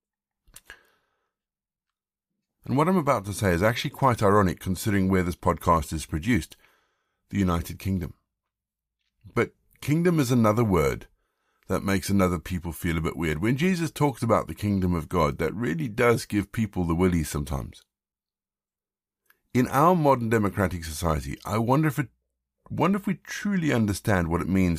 And what I'm about to say is actually quite ironic considering where this podcast is produced, the United Kingdom. But kingdom is another word that makes another people feel a bit weird. When Jesus talks about the kingdom of God, that really does give people the willies sometimes. In our modern democratic society, I wonder if it wonder if we truly understand what it means